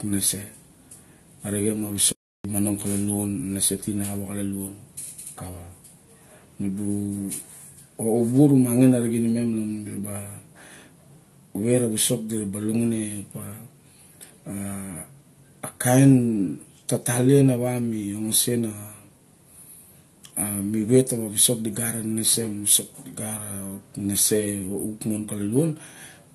nenese, arixen ma visok manong ka ka luluon, nese ti na awa ka luluon minim a visok nenese, arixen ma visok di manong ka luluon, nese ti na awa ka luluon. Mi bu ouvo rumangin imem lamun mi ra ba wet ta wa wisok di ra luxune pa a kain tata lien awa mi oxusen a amu wet ta wa visok di gat a nenese mu ga waga o nenese auk mon ka luluon,